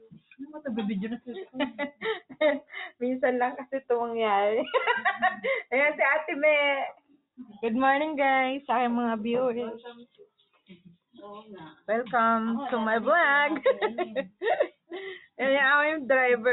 you. Ano ba na sila? Minsan lang kasi ito mangyari. Ayan si Ate Me. Good morning guys sa aking mga viewers. Welcome to my vlog. Yan yung aming driver,